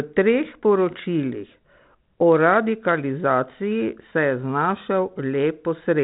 treh poročilih o radikalizaciji se je znašel le posredno.